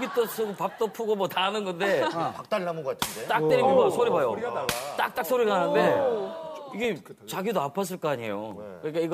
거기도 쓰고 밥도 푸고 뭐 다 하는 건데. 아. 아, 박달나무 같은데? 딱 때리면 뭐 소리 봐요. 딱딱 소리가 나는데. 이게 자기도 아팠을 거 아니에요. 네. 그러니까 이걸